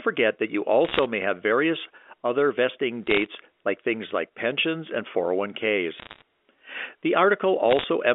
forget that you also may have various other vesting dates like things like pensions and 401ks. The article also